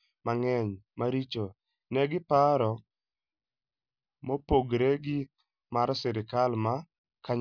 mang'eny maricho, nigi paro mopogore gi mar sirkal mar